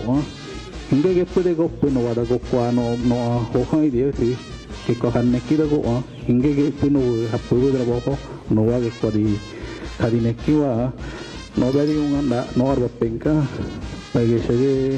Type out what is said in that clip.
goa hingga ke pede go pe noa da go kwa no no ho hai dia si ke ko han neki da goa hingga ke pe no ha pu go da boko noa ke ko di khi neki nó bây giờ di đã, nó ở bên pengka và nhóm đã đã sang này á, nageeshagee